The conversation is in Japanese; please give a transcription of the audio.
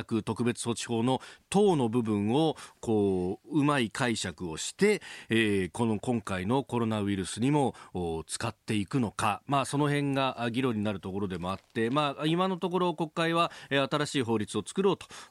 策特別措置法の党の部分を、こう、うまい解釈をして、えー、この今回のコロナウイルスにも使っていくのか。まあ、その辺が議論になるところでもあって、まあ、今のところ国会は、えー、新しい法律を作ろう